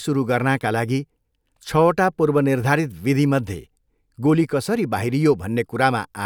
सुरु गर्नाका लागि छवटा पूर्वनिर्धारित विधिमध्ये गोली कसरी बाहिरियो भन्ने कुरामा